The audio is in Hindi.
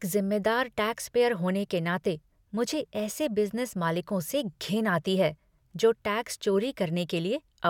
ज़िम्मेदार टैक्सपेयर होने के नाते, मुझे ऐसे बिज़नेस मालिकों से घिन आती है जो टैक्स चोरी करने के लिए